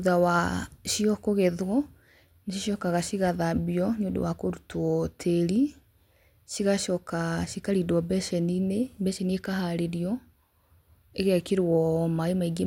wacio kũgetwo, nĩcicokaga cigathambio, nĩũndũ wa kũrutwo tĩri, cigacoka cikarindwo mbeceni-inĩ, mbeceni ikaharĩrio, ĩgekĩrwo maĩ maingĩ